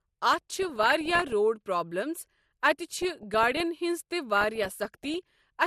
اَتھ چھِ واریاہ روڈ پروبلِمز اَتہِ چھِ گاڈٮ۪ن ہٕنٛز تہِ واریاہ سَختی